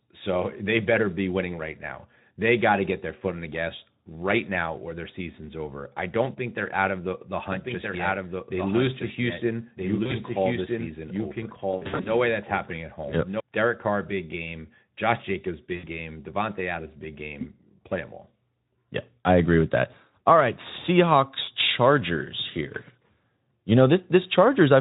so they better be winning right now. They got to get their foot in the gas right now, or their season's over. I don't think they're out of the, the hunt just yet. They lose to Houston, you can call the season over. There's yep. no way that's happening at home. Derek Carr, big game. Josh Jacobs, big game. Davante Adams, big game. Play them all. Yeah, I agree with that. All right, Seahawks Chargers here. You know, this this Chargers I've